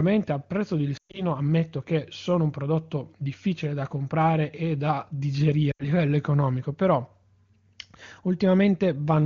a prezzo di listino ammetto che sono un prodotto difficile da comprare e da digerire livello economico, però ultimamente vanno